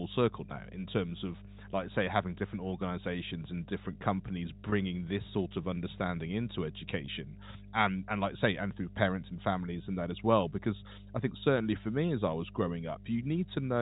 circle now in terms of, like, say, having different organizations and different companies bringing this sort of understanding into education. And, and like, say, and through parents and families and that as well. Because I think, certainly for me, as I was growing up, you need to